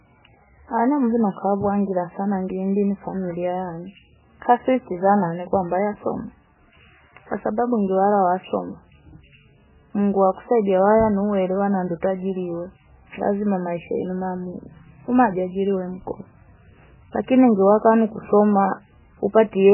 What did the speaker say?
Ana mbuna wakabu wangila sana ngi indi nukamiliani. Kasa istizana anekuwa mbaya soma. Kwasababu ngiwala wa soma. Mungu wa kusaidia waya nuhuwelewa na nduta jiliwe. Lazima maisha inumamu. Uma ajajiliwe mko. Lakini ngiwakaanu kusoma, upati